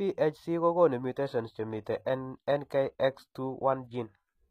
BHC kogonu mutations chemiten en NKX2 1 gene